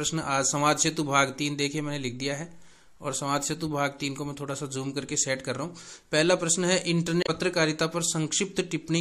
प्रश्न आज समाज सेतु भाग तीन देखिए मैंने लिख दिया है और समाज सेतु भाग तीन को मैं थोड़ा सा जूम करके सेट कर रहा हूँ पहला प्रश्न है इंटरनेट पत्रकारिता पर संक्षिप्त टिप्पणी